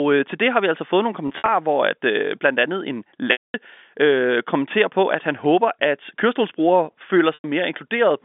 øh, til det har vi altså fået nogle kommentarer, hvor at øh, blandt andet en Lasse øh, kommenterer på, at han håber, at kørestolsbrugere føler sig mere inkluderet på